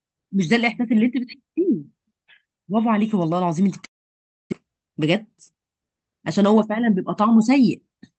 مش ده الاحساس اللي انت بتحسيه برافو عليكي والله العظيم انت بجد عشان هو فعلا بيبقى طعمه سيء